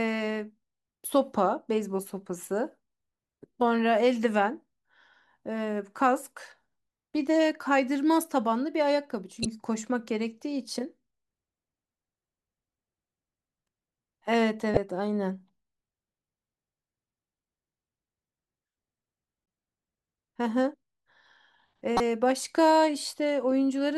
e, sopa, beyzbol sopası. Sonra eldiven. e, kask. Bir de kaydırmaz tabanlı bir ayakkabı. Çünkü koşmak gerektiği için. Evet evet aynen. Hı hı. E, başka işte oyuncuların